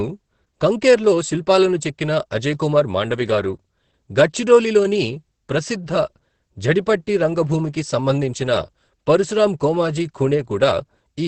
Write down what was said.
కంకేర్ లో శిల్పాలను చెక్కిన అజయ్ కుమార్ మాండవి గారు, గడ్చిరోలిలోని ప్రసిద్ధ ఝడిపట్టి రంగభూమికి సంబంధించిన పరశురామ్ కోమాజీ ఖుణే కూడా ఈ